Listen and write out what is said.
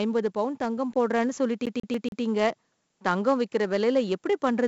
ஐம்பது பவுன் தங்கம் போடறன்னு சொல்லிட்டிங்க, தங்கம் விக்கிற விலைல எப்படி பண்றது பொண்ணு